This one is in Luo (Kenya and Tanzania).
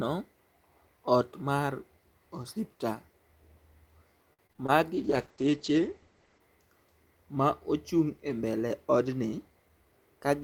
ot mar osiptal. Magi dakteche ma ochung' e mbele odni